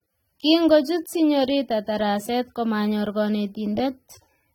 Kingochut Sinyorita taraset komanyor kanetindet